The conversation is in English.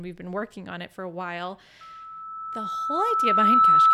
we've been working on it for a while. The whole idea behind Cash